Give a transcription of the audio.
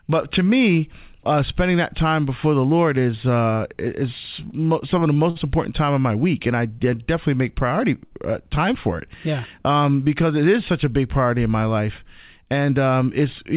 But to me, uh, spending that time before the Lord is uh, is mo- some of the most important time of my week, and I definitely make priority uh, time for it. Yeah. Um, because it is such a big priority in my life and um, it's you